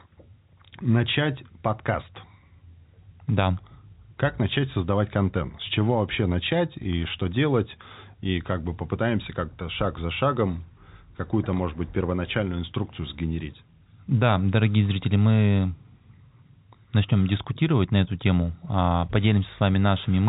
начать подкаст. Да. Как начать создавать контент? С чего вообще начать и что делать? И как бы попытаемся как-то шаг за шагом какую-то, может быть, первоначальную инструкцию сгенерить. Да, дорогие зрители, мы начнем дискутировать на эту тему, а поделимся с вами нашими